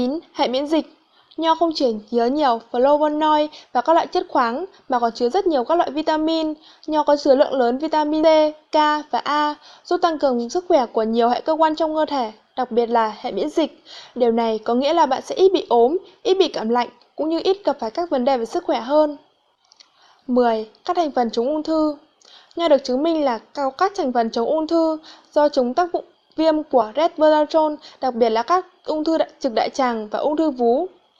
9. Hệ miễn dịch Nho không chỉ chứa nhiều flavonoid và các loại chất khoáng mà còn chứa rất nhiều các loại vitamin. Nho có chứa lượng lớn vitamin K và A, giúp tăng cường sức khỏe của nhiều hệ cơ quan trong cơ thể, đặc biệt là hệ miễn dịch. Điều này có nghĩa là bạn sẽ ít bị ốm, ít bị cảm lạnh cũng như ít gặp phải các vấn đề về sức khỏe hơn. 10. Các thành phần chống ung thư Nga được chứng minh là cao các thành phần chống ung thư do chúng tác dụng viêm của resveratrol, đặc biệt là các ung thư đại, trực đại tràng và ung thư vú.